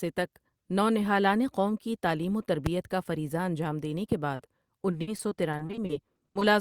تک نونہالان قوم کی تعلیم وتربیت کا فریضہ انجام دینے کے بعد انیس سو ترانوے میں ملازمت